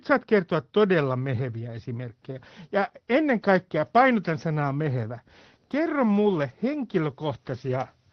saat kertoa todella meheviä esimerkkejä. Ja ennen kaikkea painotan sanaa mehevä. Kerro mulle henkilökohtaisia